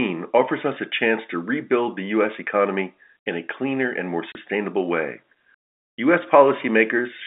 offers us a chance to rebuild the U.S. economy in a cleaner and more sustainable way. U.S. policymakers